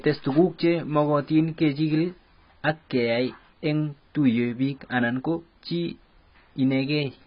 Ketes tuguk che magatin kechigil ak keyai eng'ye tuyo pik anan ko chii ineg'ei